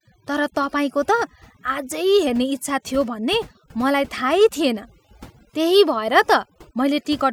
तर तपाईँको त आजै हेर्ने इच्छा थियो भन्ने मलाई थाहै थिएन। त्यही भएर त मैले टिकट